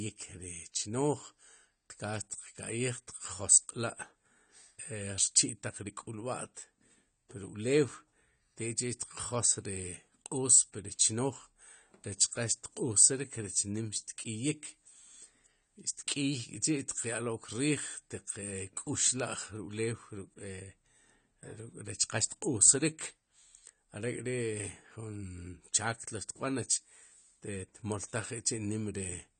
ri chnooj tkaal xtiq ka'yij xtiq josq'la' e rchi'taq ri k'ulb'at pu ri ulew tek'chi'xtiq jos ri qóos pri chooj, rech qas ixq'orik rech nim xtk'iyik ixtk'iy k'chi'xtiq ya'lo'k riij xtiq k'uxla'j ri ulew ruk'ruck'rech qa xtq'oosrik are'k'ri jun chaak tlo xtiqb'an rech de tmoltaj k'chi'nim ri.